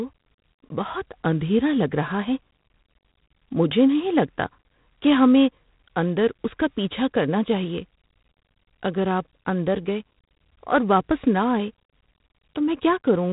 بہت اندھیرا لگ رہا ہے۔ مجھے نہیں لگتا کہ ہمیں اندر اس کا پیچھا کرنا چاہیے۔ اگر آپ اندر گئے اور واپس نہ آئے تو میں کیا کروں